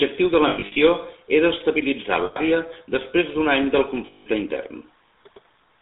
L'objectiu de la missió era estabilitzar l'àrea després d'un any del conflicte intern.